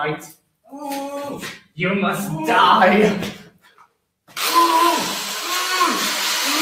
light. You must die!